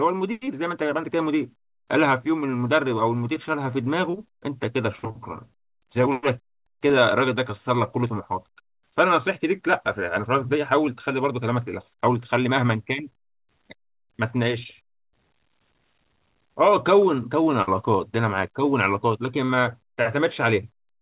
هو المدير زي ما انت ما انت كده مدير قالها في يوم المدرب او المدير شالها في دماغه انت كده شكرا زي ما بقول لك كده الراجل ده كسر لك كل طموحاتك فانا نصيحتي ليك لا في يعني في الراجل ده حاول تخلي برضه كلامك للاخص حاول تخلي مهما كان ما تناقش اه كون كون علاقات ده انا معاك كون علاقات لكن ما تعتمدش عليها